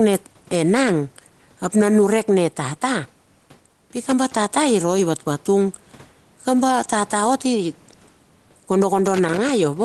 ne enang, ap na niurek ne tata, pikamba tata iro i vatvatung. Kamba tata ot ikondokondo na nga iova